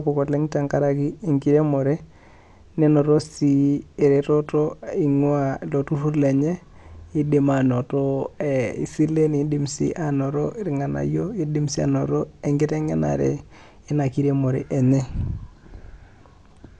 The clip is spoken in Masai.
sapuk oleng' tenkarake enkiremore, nenoto sii eretoto eing'ua ilo turrur lenye eidim aanoto silen, eidim sii anoto ilng'anayio, eidim sii aanoto enkiteng'enare eina kiremore enye.